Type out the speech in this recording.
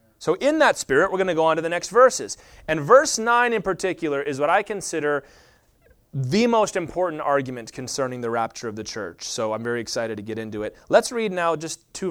So, in that spirit, we're going to go on to the next verses. And verse 9 in particular is what I consider the most important argument concerning the rapture of the church. So I'm very excited to get into it. Let's read now just two